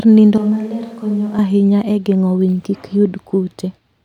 nindo maler konyo ahinya e geng'o winy kik yud kute.